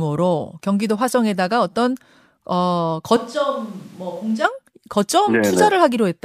규모로 경기도 화성에다가 어떤 어 거점 뭐 공장 거점 네네. 투자를 하기로 했다